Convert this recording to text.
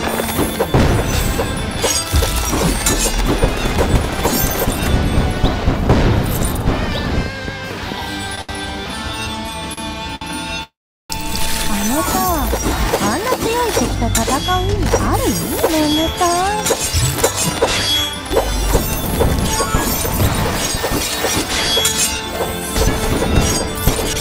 さあんな強い敵と戦う意味ある